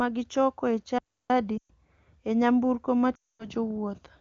magichoko e chadi e nyamburko mating'o jowuoth.